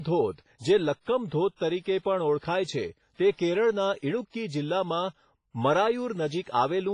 ધોધ, જે લક્કમ ધોધ તરીકે પણ ઓળખાય છે, તે કેરળના ઇડુક્કી જિલ્લામાં મરાયુર નજીક આવેલું